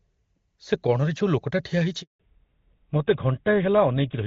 ସେ କଣରେ ଯୋଉ ଲୋକଟା ଠିଆ ହେଇଚି, ମତେ ଘଣ୍ଟାଏ ହେଲା ଅନେଇକି